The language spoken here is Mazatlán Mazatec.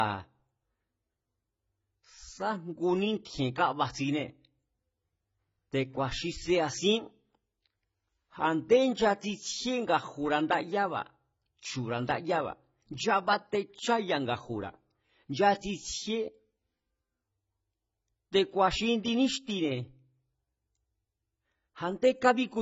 sa ngu nítji̱e̱ kaba jtsinée̱ te̱ku̱a̱ xi sea̱si̱e̱n, a̱nde nchatsitjíe nga̱ju̱ra̱ ndayába,̱ chu̱ra̱ ndayaba̱, nchabatecháya nga̱ju̱ra̱, nchatsitsjíé, te̱ku̱a̱ xi indi níxtine̱, jande